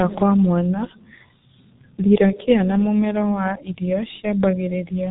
kwa mwana, thirakia na mũmero wa irio ciambagĩrĩria